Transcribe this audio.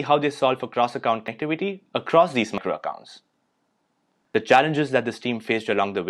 how they solve for cross-account connectivity across these micro-accounts, the challenges that this team faced along the